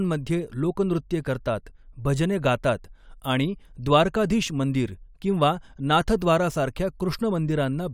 मंदिरांमध्ये लोकनृत्ये करतात, भजने गातात आणि द्वारकाधीश मंदिर किंवा नाथद्वारासारख्या कृष्ण मंदिरांना